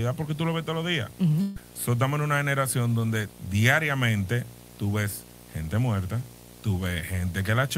porque tú lo ves todos los días. estamos en una generación donde diariamente tú ves gente muerta, tú ves gente que la